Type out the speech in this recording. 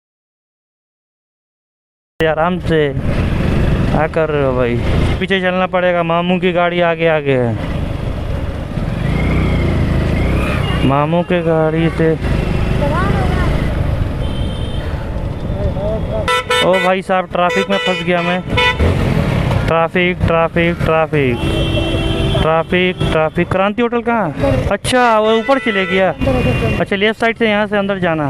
से आराम से क्या कर रहे हो भाई पीछे चलना पड़ेगा मामू की गाड़ी आगे आगे है मामू के गाड़ी से ओ भाई साहब ट्रैफिक में फंस गया मैं traffic traffic traffic traffic traffic Kranti hotel कहाँ अच्छा वो ऊपर चले गया अच्छा लेफ्ट साइड से यहाँ से अंदर जाना